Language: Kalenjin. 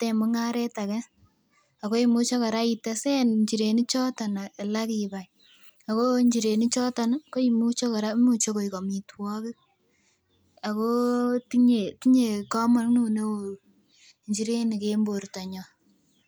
mung'aret age ako imuche kora itesen njirenik choto alak ibai ako njirenik choton ih koimuche kora imuche koik amitwogik ako tinye komonut neoo njirenik en bortonyon